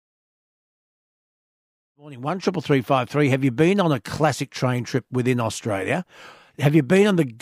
go and do it. I'd love to hear from anyone this morning. One triple three five three. Have you been on a classic train trip within Australia? Have you been on the